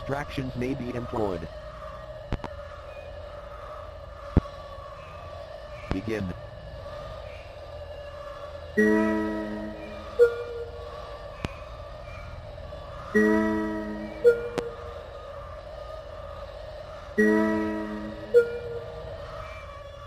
Distractions may be employed. Begin.